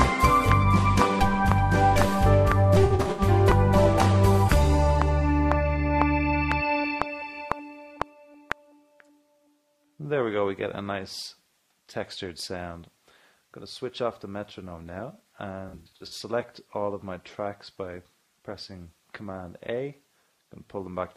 There we go, we get a nice textured sound. I'm going to switch off the metronome now and just select all of my tracks by pressing Command A and pull them back